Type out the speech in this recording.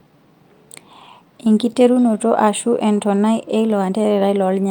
Enkiterunoto ashuu entonai eilo antererai loo